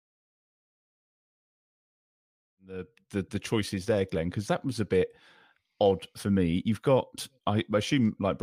don't think it was an injury. Let's just talk about the the bench and the the, the choices there, Glenn, because that was a bit odd for me. You've got, I assume, like